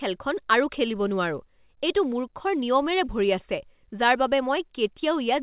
খেলখন আৰু খেলিব নোৱাৰো। এইটো মূৰ্খৰ নিয়মেৰে ভৰি আছে যাৰ বাবে মই কেতিয়াও ইয়াত